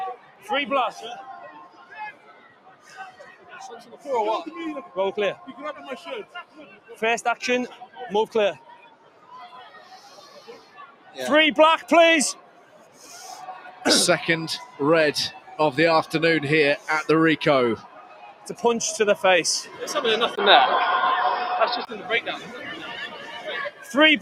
Three black. Roll clear. First action, move clear. Three black, please. Second red of the afternoon here at the Ricoh a punch to the face. There's something nothing there. That's just in the breakdown. Three